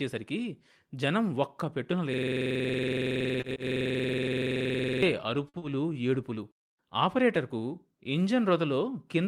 వచ్చేసరికి జనం ఒక్క పెట్టున అరుపులు ఏడుపులు ఆపరేటర్కు ఇంజన్ రొదలో కింద